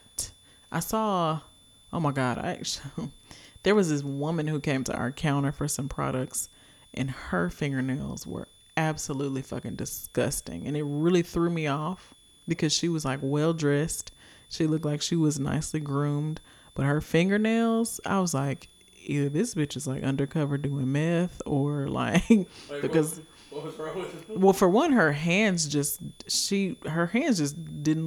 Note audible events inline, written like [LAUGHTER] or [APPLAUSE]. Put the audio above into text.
I saw oh my god, I actually [LAUGHS] there was this woman who came to our counter for some products and her fingernails were absolutely fucking disgusting and it really threw me off because she was like well dressed. She looked like she was nicely groomed, but her fingernails, I was like either this bitch is like undercover doing meth or [LAUGHS] like because what? Well, for one, her hands just she her hands just didn't